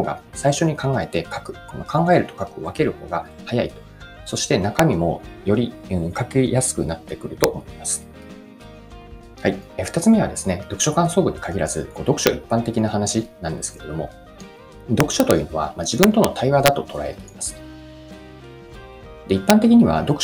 が最初に考えて書く。この考えると書くを分ける方が早いと。そして中身もより、うん、書きやすくなってくると思います。はい。2つ目はですね、読書感想文に限らず、こう読書一般的な話なんですけれども、読書というのは、ま自分との対話だと捉えています。で一般的には読